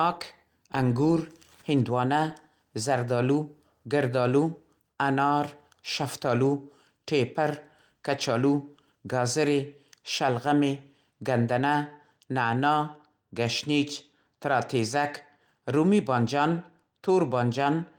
ناک، انګور، هندوانه، زردالو، ګردالو، انار، شفتالو، ټېپر، کچالو، ګاذرې، شلغمې، ګندنه، نعنا، ګشنیج، تراتېزک، رومي بانجان، تور بانجان،